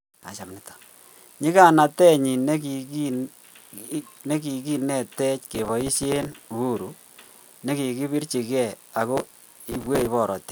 Nyiganatenyin nagiinetech kepoishen uhuru negigipirch ge ago ipwech porotet